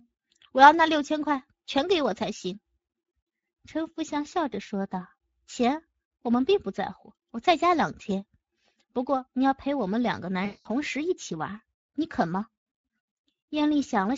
：“我要那六千块全给我才行。”陈福祥笑着说道：“钱我们并不在乎，我再加两天。”不过你要陪我们两个男同时一起玩，你肯吗？艳丽想了